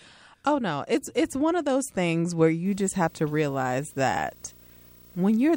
Oh no, it's it's one of those things where you just have to realize that when you're